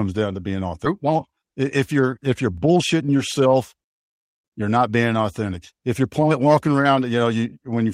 comes down to being authentic. True. Well, if you're, if you're bullshitting yourself you're not being authentic. If you're point, walking around, you know, you when you